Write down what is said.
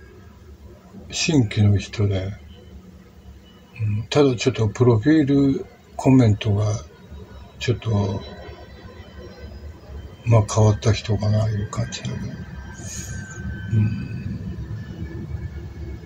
新規の人で、うん、ただちょっとプロフィールコメントがちょっとまあ変わった人かないう感じだけど、